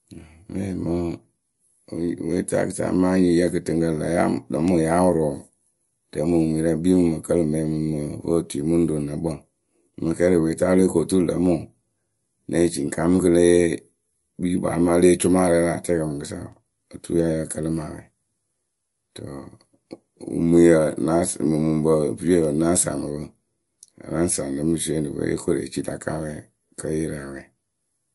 mee mɨ wɨpwetaakǝ sa amaa yǝ kɨtɨŋkǝ lǝ mɨ ŋwɨ ya wʊrʊ wǝǝ adɛ mumuyǝ ɗe kpii mɨ ŋ mɨ kǝlɨ mɨ ŋwɨ mee mɨŋ mɨ pɨ otuyǝ mɨ ŋ nuŋ rɨ nǝ kpǝŋ. Mɨ kɛrɩpwetaayǝ lǝ ko tu lǝ mɨ ŋwɨ ne ci ŋ kaŋ mɨ kɨ le kpii kpaa amaa kɨ le yee cʊmaỳǝ rɛ rɨ atɛɛkǝ mɨŋkɨsa wǝǝ oturu ya yǝ kǝl̀ɨ mɨ awɛ. kɨto wǝǝ mumuyǝ na saŋ omumupǝ viepǝ náa saŋ mɨ pɨ, a na saŋ lǝ mɨ zeenɨpǝ we yo koru eci la kaŋ wɛ kǝ́ yée re awɛ.